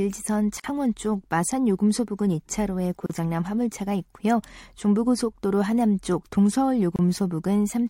일지선 창원 쪽 마산 요금소 부근 2차로에 고장난 화물차가 있고요. 중부고속도로 하남 쪽 동서울 요금소 부근